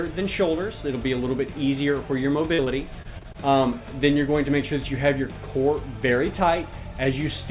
than shoulders. It'll be a little bit easier for your mobility. Um, then you're going to make sure that you have your core very tight. As you step